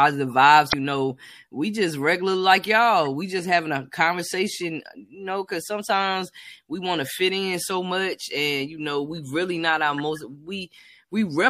positive vibes You know, we just regular like y'all. We just having a conversation, you know, because sometimes we want to fit in so much, and you know, we really not our most we we